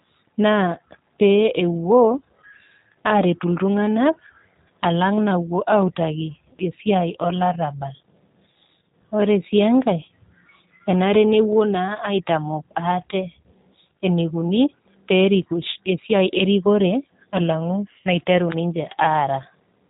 naa pee epuo aretu iltung'ana alang' nawuo autaki esiai olarabal. Ore sii enkai, enare naa nepuo aitamok aate eneikuni peerik esiai erikore alang'u naiteru ninche aara.